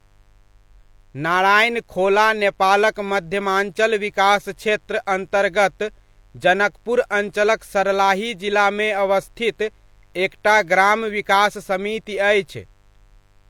नारायणखोला नेपालक मध्यमाञ्चल विकास क्षेत्र अन्तर्गत जनकपुर अञ्चलक सर्लाही जिलामे अवस्थित एकटा ग्राम विकास समिति अछि।